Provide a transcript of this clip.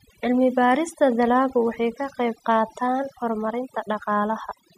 Cilmi-baarista dalaggu waxay ka qaybqaadataa horumarinta dhaqaalaha.